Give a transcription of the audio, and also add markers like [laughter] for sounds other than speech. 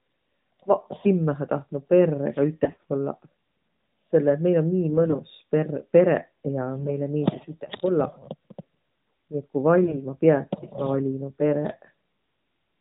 Maq kimmähe tahtnuq perregaq üteh ollaq. Selle et meil om nii mõnus per- pereq ja [noise] meile miildüs üteh ollaq. Nii et ku valima piät, [noise] sis ma valinuq pereq.